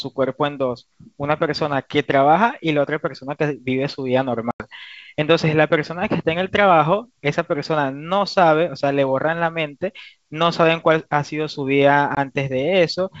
su cuerpo en dos, una persona que trabaja y la otra persona que vive su vida normal. Entonces, la persona que está en el trabajo, esa persona no sabe, o sea, le borran la mente, no saben cuál ha sido su vida antes de eso